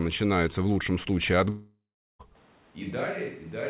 начинаются в лучшем случае от и далее, и далее, и